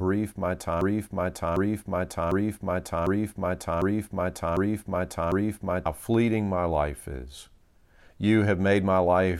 brief my time how fleeting my life is. You have made my life